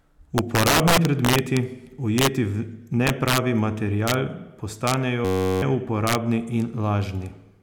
Uporabni predmeti, ujeti v nepravi material, postanejo neuporabni in lažni.